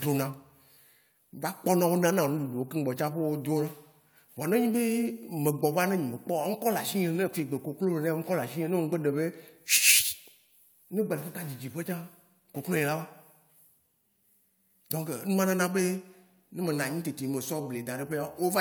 drona va kpɔnawo nana ŋɖuɖuwo keŋgbɔ tsaƒe wo dzona. Vɔ ne nyi be, me gbɔva ne nye me kpɔwoa, ŋ'kɔ le ashinye, ne shigbe koklo nènèa, ŋ'kɔ le ashinye. Né ŋugbe ɖe be,<noisɛ>, ne wo gba le kaka dzidziƒe tsà, kolkonye la va. Donk numa nana be, ne me nanyi tete, me tsɔ bli daɖé via, o va